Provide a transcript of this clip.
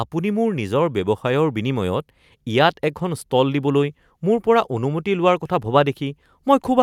আপুনি মোৰ নিজৰ ব্যৱসায়ৰ বিনিময়ত ইয়াত এখন ষ্টল দিবলৈ মোৰ পৰা অনুমতি লোৱাৰ কথা ভবা দেখি মই খুব